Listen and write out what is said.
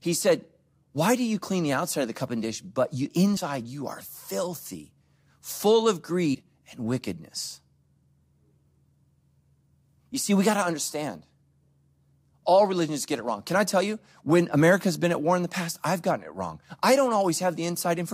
He said, Why do you clean the outside of the cup and dish, but you inside you are filthy, full of greed and wickedness? You see, we got to understand. All religions get it wrong. Can I tell you, when America's been at war in the past, I've gotten it wrong. I don't always have the inside